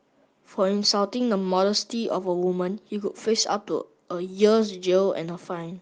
for insulting the modesty of a woman he could face up to a year's jail and a fine